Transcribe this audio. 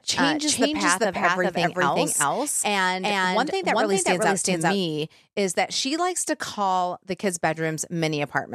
uh, changes the path of everything else. And one thing that really stands out to me is that she likes to call the kids' bedrooms mini apartments.